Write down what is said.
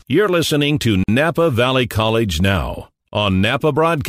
You're listening to Napa Valley College Now on